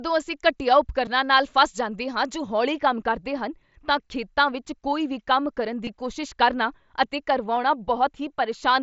ਜਦੋਂ ਅਸੀਂ ਘਟੀਆ ਉਪਕਰਨ ਾਂ ਨਾਲ ਫਸ ਜਾਂਦੇ ਹਾਂ ਜੋ ਹੌਲੀ ਕੰਮ ਕਰਦੇ ਹਨ ਤਾਂ ਖੇਤਾਂ ਵਿੱਚ ਕੋਈ ਵੀ ਕੰਮ ਕਰਨ ਦੀ ਕੋਸ਼ਿਸ਼ ਕਰਨਾ ਅਤੇ ਕਰਵਾਉਣਾ ਬਹੁਤ ਹੀ ਪਰੇਸ਼ਾਨ